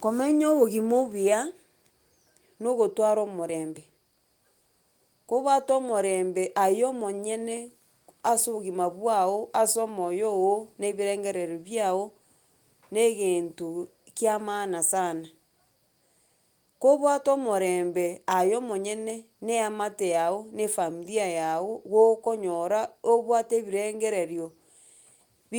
komenya obogima obuya nogotwara omorembe kobwate omorembe aye omonyene ase obogima bwago ase omoyo ogo, na ebirengereri biago na egento kia maana sana. Kobwate omorembe aye omonyene na eamate yago na efamilia yago, gokonyora obwate ebirengerio